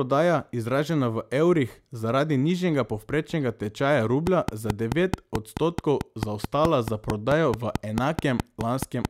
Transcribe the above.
prodaja, izražena v evrih, zaradi nižjega povprečnega tečaja rublja za devet odstotkov zaostala za prodajo v enakem lanskem